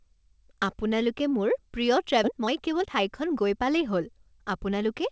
আপোনালোক মোৰ প্ৰিয় ট্ৰেভেল কাৰণ মই কেৱল ঠাইখন গৈ পালেই হ'ল, আপোনালোকে